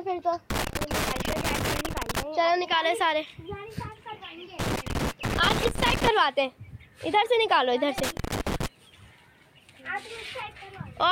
फिर तो निकालते साइड से निकालते हैं चलो निकाले सारे आज इस साइड करवाते हैं इधर से निकालो इधर से